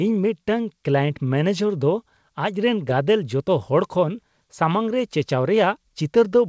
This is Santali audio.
ᱤᱧ ᱢᱤᱫᱴᱟᱝ ᱠᱮᱹᱞᱟᱭᱮᱱᱴ ᱢᱟᱱᱮᱡᱟᱨ ᱫᱚ ᱟᱡ ᱨᱮᱱ ᱜᱟᱫᱮᱞ ᱡᱚᱛᱚ ᱦᱚᱲ ᱠᱷᱚᱱ ᱥᱟᱢᱟᱝ ᱨᱮ ᱪᱮᱪᱟᱣ ᱨᱮᱭᱟᱜ ᱪᱤᱛᱟᱹᱨ ᱫᱚ